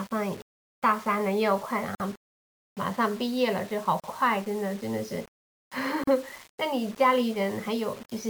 上也大三了，又要快，然后马上毕业了，就好快，真的真的是。那你家里人还有就是